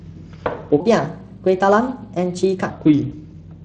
popiah Kuih Talam and Chi Kak Kuih